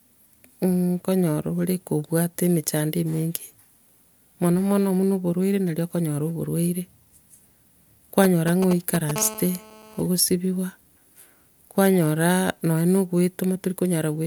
nkonyora ore kobwate emechando emenge, mono mono buna oborwaire nario okonyora oborwaire, kwanyora buna oikaransete, okosibiwa, kwanyora nonya na goetoma, ntorikonyara